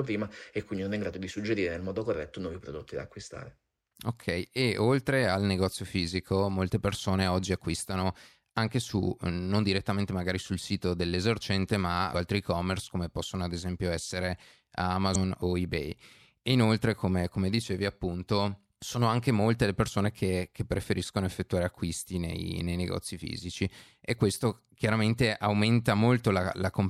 prima e quindi non è in grado di suggerire nel modo corretto nuovi prodotti da acquistare. Ok, e oltre al negozio fisico, molte persone oggi acquistano anche su, eh, non direttamente magari sul sito dell'esercente, ma altri e-commerce come possono ad esempio essere Amazon o eBay. inoltre, come, come dicevi appunto, sono anche molte le persone che, che preferiscono effettuare acquisti nei, nei, negozi fisici e questo chiaramente aumenta molto la, la